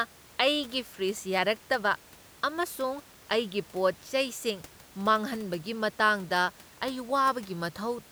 ꯑꯩꯒꯤ ꯐ꯭ꯔꯤꯖ ꯌꯥꯔꯛꯇꯕ ꯑꯃꯁꯨꯡ ꯑꯩꯒꯤ ꯄꯣꯠ ꯆꯩꯁꯤꯡ ꯃꯥꯡꯍꯟꯕꯒꯤ ꯃꯇꯥꯡꯗ ꯑꯩ ꯋꯥꯕꯒꯤ ꯃꯊꯧ